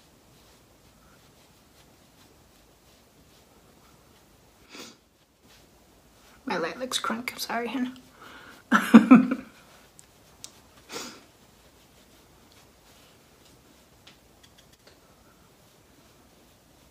My light looks crunk, I'm sorry, Hannah.